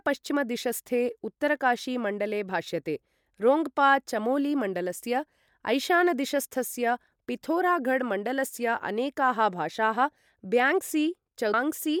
उत्तरपश्चिमदिशस्थे उत्तरकाशी मण्डले भाष्यते, रोङ्ग्पा चमोली मण्डलस्य, ऐशानदिशस्थस्य पिथौरागढ् मण्डलस्य अनेकाः भाषाः, ब्याङ्ग्सी, चौदाङ्ग्सी,